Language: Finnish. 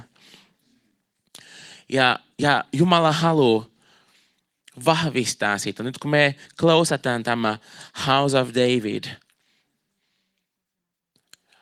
Ja, ja Jumala haluaa vahvistaa sitä. Nyt kun me closataan tämä House of David,